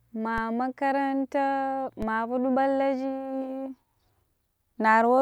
maa makaranta ma fuɗɗu ɓala shi nara waro